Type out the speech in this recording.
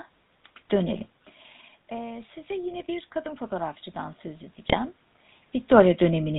dönelim. Ee, size yine bir kadın fotoğrafçıdan söz edeceğim. Victoria döneminin